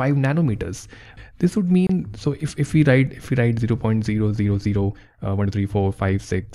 5 nanometers. This would mean so if, if we write if we write 0 uh, 1 2 3 4 5 6